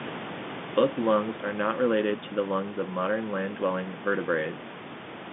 Book lungs are not related to the lungs of modern land-dwelling vertebrates.